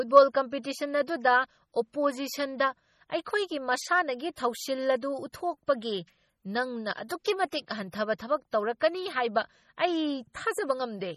football competition ꯑꯗꯨꯗ ꯑꯣꯄꯣꯖꯤꯁꯟꯗ ꯑꯩꯈꯣꯏꯒꯤ ꯃꯁꯥꯟꯅꯒꯤ ꯊꯧꯁꯤꯜ ꯑꯗꯨ ꯎꯠꯊꯣꯛꯄꯒꯤ ꯅꯪꯅ ꯑꯗꯨꯛꯀꯤ ꯃꯇꯤꯛ ꯍꯟꯊꯕ ꯊꯕꯛ ꯇꯧꯔꯛꯀꯅꯤ ꯍꯥꯏꯕ ꯑꯩ ꯊꯥꯖꯕ ꯉꯝꯗꯦ